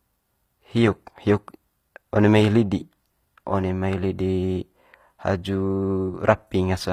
hiuk, hiuk one mai lidi, one mai lidi haju raping